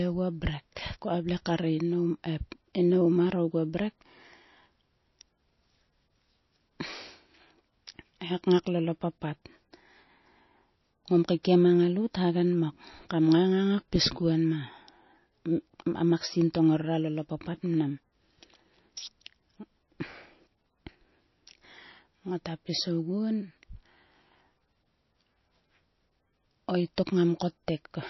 oguo mrek kua vle kar e inou. E inou mar ogu mrek he kngai klol opapat. Ngom keikiem a ngalout. hagen mok kam ngai kpis kuon ma maskin to ngrora lol o papat mnam. ngota pis oguo. o itok ngam kottek.